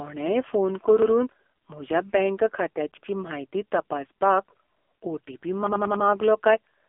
कोणेय फोन करून म्हज्या बँक खात्याची म्हायती तपासपाक ओटीपी मागलो काय